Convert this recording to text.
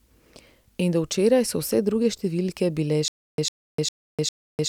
In do včeraj so vse druge številke bile